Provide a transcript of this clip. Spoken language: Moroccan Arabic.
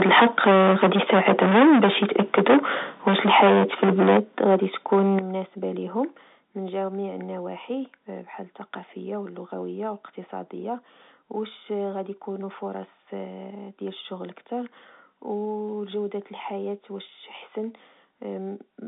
الحق غادي يساعدهم باش يتأكدوا واش الحياة البلاد غادي تكون مناسبة ليهم من جميع النواحي: ، فحال الثقافية، واللغوية، و الإقتصادية، اواس غدي يكونو فرص ديال الشغل كتر، و جودة الحياة واش حسن